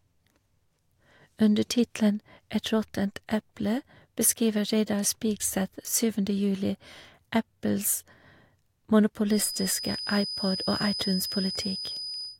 Under tittelen «Et råttent eple» beskriver Reidar Spigseth 7. juli Apples monopolistiske iPod- og iTunes-politikk.